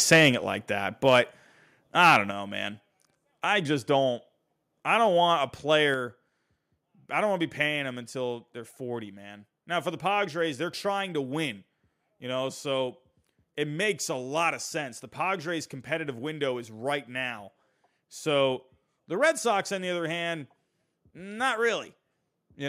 saying it like that. But I don't know, man. I just don't, I don't want a player. I don't want to be paying them until they're 40, man. Now for the Padres, they're trying to win, you know, so it makes a lot of sense. The Padres' competitive window is right now. So the Red Sox, on the other hand, not really. You